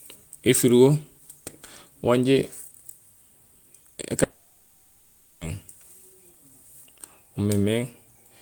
éfiirgo wanjé umémééŋ